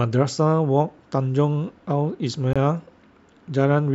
Madrasah Wak Tanjong Al Islamiah Jalan